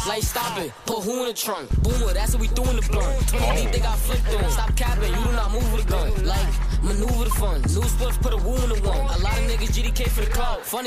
Like stop it, put who in the trunk. Boomer, that's what we do in the blunt. 20 oh. deep, they got flicked on. Stop capping, you do not move with a gun. Like maneuver the funds. New spliffs put a woo in the one. A lot of niggas GDK for the club. Funny